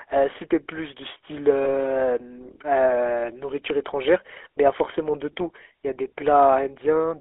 euh, si t'es plus du style euh, euh, nourriture étrangère, mais il y a forcément de tout. Il y a des plats indiens,